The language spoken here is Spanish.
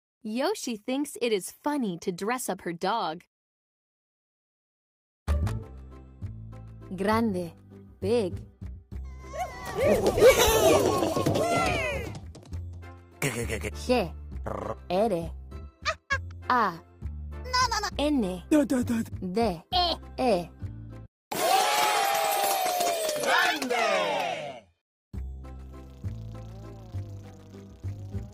Yoshi thinks it is funny to dress up her dog. Grande. Big. G. R. A. N. Eh. D. E.